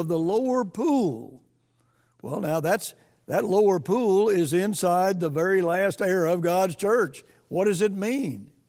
the lower pool. Well, now that's that lower pool is inside the very last era of God's church. What does it mean?